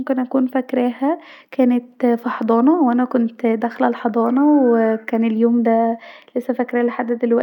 ممكن اكون فاكرها كانت في حضانه وانا كنت داخله الحضانه وكان اليوم ده لسا فاكراه لحد دلوقتي